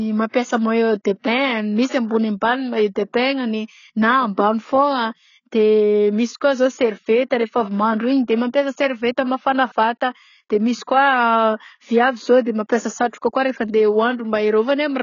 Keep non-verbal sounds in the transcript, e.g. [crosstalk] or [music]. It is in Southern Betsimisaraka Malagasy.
mampiasa maillot de bain misy ambony ambany ny maillot de bain-gny na ambany foagna de [hesitation] misy kôa zao servieta rehefa avy mandro igny de mampiasa servieta amafagna vata de misy kôa [hesitation] viavy zao de mampiasa satroka kôa rehefa andeha hoandro mba iarôvagny amin'ny